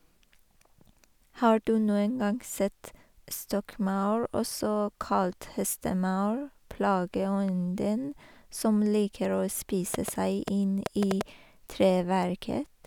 Har du noen gang sett stokkmaur , også kalt hestemaur, plageånden som liker å spise seg inn i treverket?